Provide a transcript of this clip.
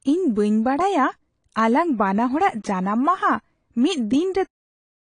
ᱤᱧ ᱵᱟᱹᱧ ᱵᱟᱰᱟᱭᱟ ᱟᱞᱟᱝ ᱵᱟᱱᱟᱼᱦᱚᱲᱟᱜ ᱡᱟᱱᱟᱢ ᱢᱟᱦᱟ ᱢᱤᱫ ᱫᱤᱱᱨᱮ ᱛᱟᱦᱮᱸ ᱠᱟᱱᱟ